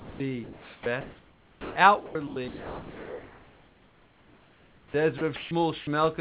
be distressed, but outwardly, I'll be very happy. Says Rev Shmuel Shmelka